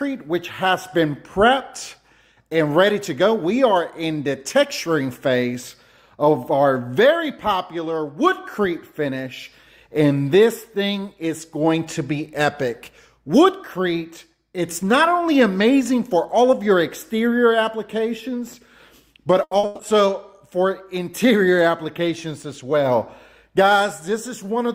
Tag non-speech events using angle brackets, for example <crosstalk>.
which has been prepped and ready to go. We are in the texturing phase of our very popular Woodcrete finish, and this thing is going to be epic. Woodcrete it's not only amazing for all of your exterior applications, but also for interior <laughs> applications as well. Guys, this is one of